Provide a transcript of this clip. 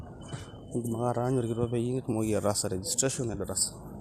idim ake aataanyu olkitok peyie itumoki ataasa registration edarasa